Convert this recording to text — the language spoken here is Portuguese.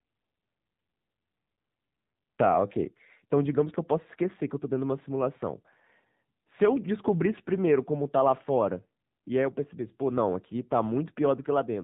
Tá, ok. Então, digamos que eu possa esquecer que eu tô dentro de uma simulação. Se eu descobrisse primeiro como tá lá fora, e aí eu percebesse, pô, não, aqui tá muito pior do que lá dentro.